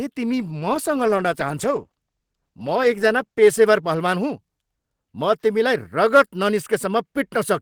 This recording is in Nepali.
तिमी मसँग लड्न चाहन्छौ? म एकजना पेसेवर पहलवान हुँ! म तिमीलाई रगत ननिस्केसम्म पिट्न